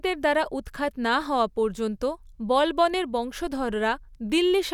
দ্বারা উৎখাত না হওয়া পর্যন্ত বলবনের বংশধররা দিল্লি